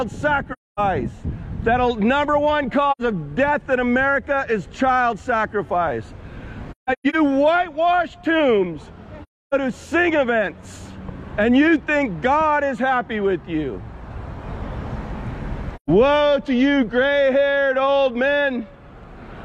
sacrifice. That number one cause of death in America is child sacrifice. But you whitewash tombs, to sing events, and you think God is happy with you. Woe to you gray-haired old men